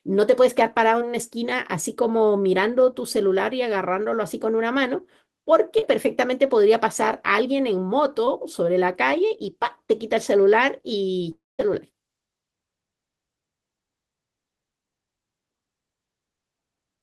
No te puedes quedar parado en una esquina así como mirando tu celular y agarrándolo así con una mano, porque perfectamente podría pasar alguien en moto sobre la calle y pa, te quita el celular y celular.